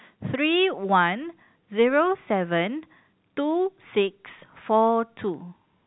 three one zero seven two six four two